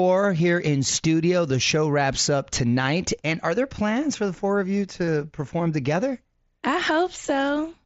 four here in studio. The show wraps up tonight. And are there plans for the four of you to perform together? I hope so.